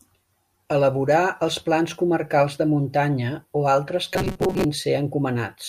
Elaborar els plans comarcals de muntanya o altres que li puguin ser encomanats.